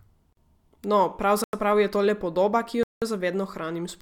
No, pravzaprav je to le podoba, ki jo za vedno hranim v